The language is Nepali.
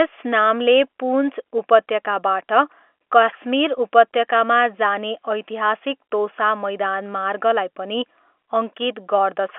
नामले पुन्च उपत्यकाबाट कश्मीर उपत्यकामा जाने ऐतिहासिक तोसा मैदान मार्गलाई पनि अङ्कित गर्दछ।